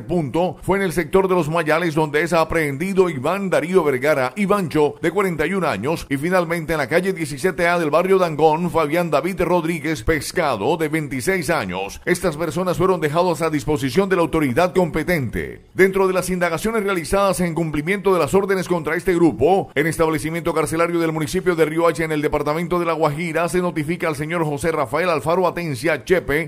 punto fue en el sector de los Mayales, donde es aprehendido Iván Darío Vergara y de 41 años. Y finalmente en la calle 17A del barrio Dangón, Fabián David Rodríguez Pescado, de 26 años. Estas personas fueron dejadas a disposición de la autoridad competente. Dentro de las indagaciones realizadas en cumplimiento de las órdenes contra este grupo, en establecimiento carcelario del municipio de Río h en el departamento de La Guajira, se notifica al señor José Rafael Alfaro Atencia Chepe,